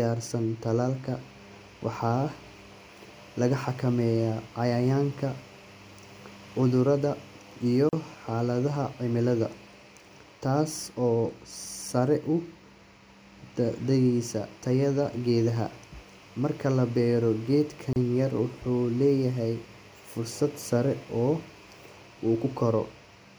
diyaarsan tallaalka. Waxaa la xakameeyaa cayayaanka, cudurrada, iyo xaaladaha cimilada, taas oo sare u qaadaysa tayada geedaha. Marka la beero, geedkan yar wuxuu leeyahay fursad sare oo uu ku koro